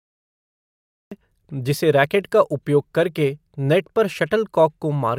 जिसे रैकेट का उपयोग करके नेट पर शटलकॉक को मार